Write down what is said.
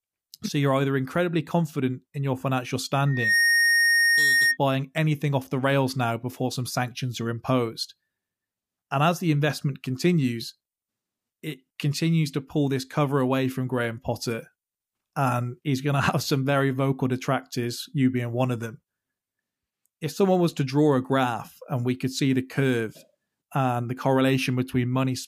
So you're either incredibly confident in your financial standing or you're just buying anything off the rails now before some sanctions are imposed. And as the investment continues, it continues to pull this cover away from Graham Potter. And he's going to have some very vocal detractors, you being one of them. If someone was to draw a graph and we could see the curve and the correlation between money